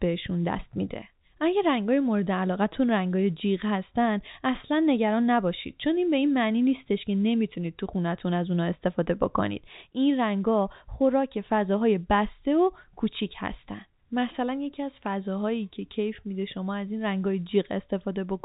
بهشون دست میده اگه رنگای مورد علاقتون رنگای جیغ هستن اصلا نگران نباشید چون این به این معنی نیستش که نمیتونید تو خونتون از اونا استفاده بکنید این رنگا خوراک فضاهای بسته و کوچیک هستن مثلا یکی از فضاهایی که کیف میده شما از این رنگای جیغ استفاده